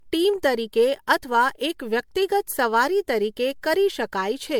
Team તરીકે અથવા એક વ્યક્તિગત સવારી તરીકે કરી શકાય છે.